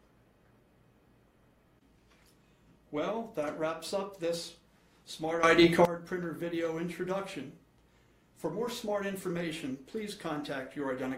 Well, that wraps up this Smart ID card printer video introduction. For more smart information, please contact your